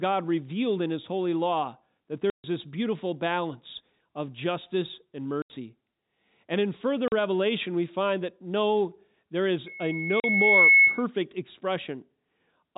God revealed in His holy law, that there is this beautiful balance of justice and mercy. And in further revelation, we find that no, there is a no more perfect expression